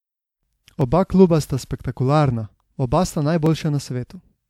Oba kluba sta spektakularna, oba sta najboljša na svetu.